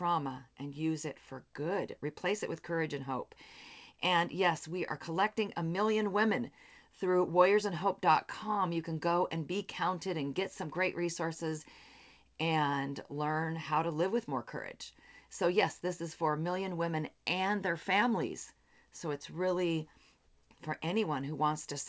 trauma and use it for good, replace it with courage and hope. And yes, we are collecting a million women through warriorsinhope.com. You can go and be counted and get some great resources and learn how to live with more courage. So, yes, this is for a million women and their families. So, it's really for anyone who wants to